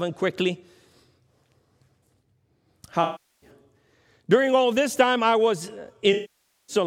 quickly. During all this time, I was in Jerusalem.